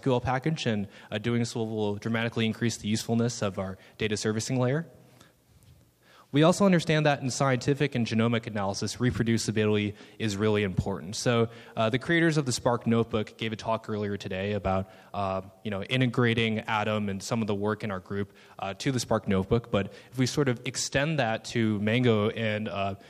SQL package, and uh, doing so will dramatically increase the usefulness of our data servicing layer. We also understand that in scientific and genomic analysis, reproducibility is really important. So uh, the creators of the Spark Notebook gave a talk earlier today about uh, you know, integrating ADAM and some of the work in our group uh, to the Spark Notebook. But if we sort of extend that to Mango and uh,